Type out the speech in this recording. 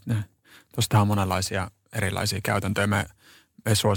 näin. Tuosta on monenlaisia erilaisia käytäntöjä. Me, me suositaan